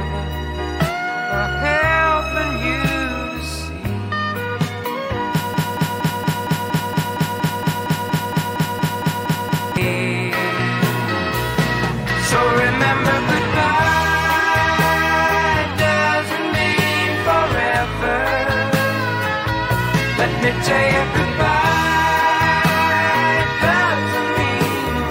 for helping you to see So remember goodbye doesn't mean forever. Let me tell you.